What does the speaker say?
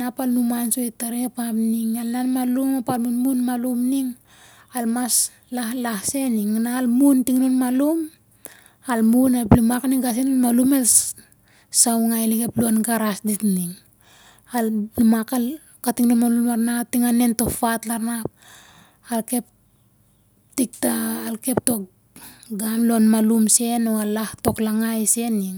nap al numan soi tar i ep ap ning. Al an malum, ap al munmun, munmun, malum ning, al mas la'h la'h sen ning. Na al mun ting lon malum, al mun ep limak ninga sen lon malum el saungai lik ep lon garas dit ning. Ep limak kating lo malum lar na kating anen te fa't lar na, al kep tok gam lon malum o al la'h tok langai sen ning.